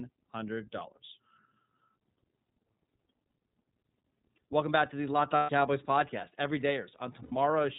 Welcome back to the Locked On Cowboys podcast. Every dayers on tomorrow's